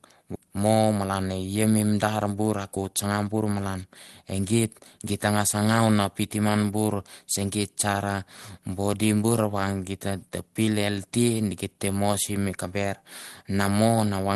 mo malan e ia mi mandar bur a ko tsanga bur malan e geit, geit tangas ngau na fitim ngan bur se geit sar a bodi bor va geit to ta feel healthy, geit te mo sim kamber na mo na